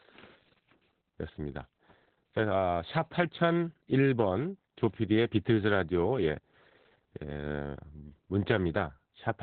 였습니다. 자, 아, 샵 8001번 조피디의 비틀즈 라디오 예, 예, 문자입니다. 샵